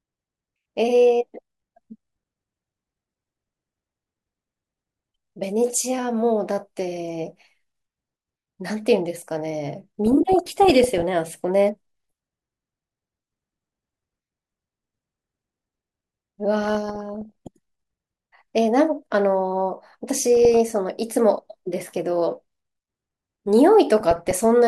えー、ベネチアもうだって、なんて言うんですかね。みんな行きたいですよね、あそこね。うわえー、なん、あのー私、その、いつもですけど、匂いとかってそんな